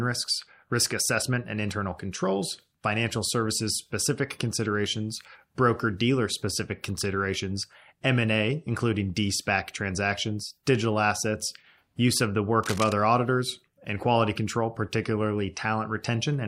risks, risk assessment and internal controls, financial services specific considerations, broker dealer specific considerations, M&A including DSPAC transactions, digital assets, use of the work of other auditors, and quality control, particularly talent retention and